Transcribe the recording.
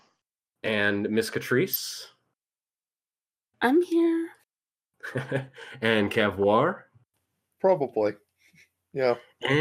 And Miss Catrice. I'm here. and Cavoir. Probably. Yeah.